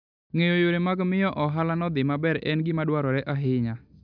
Ng'eyo yore mag miyo ohalano dhi maber en gima dwarore ahinya.